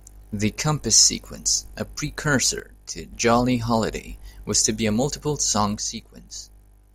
The Compass Sequence, a precursor to "Jolly Holiday", was to be a multiple-song sequence.